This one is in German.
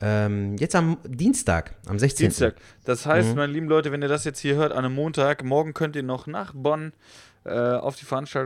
Ähm, jetzt am Dienstag, am 16. Dienstag. Das heißt, mhm. meine lieben Leute, wenn ihr das jetzt hier hört, an einem Montag, morgen könnt ihr noch nach Bonn äh, auf die Veranstaltung